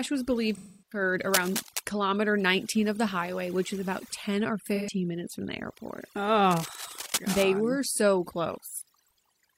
was believed occurred around kilometer 19 of the highway, which is about 10 or 15 minutes from the airport. Oh, God. They were so close.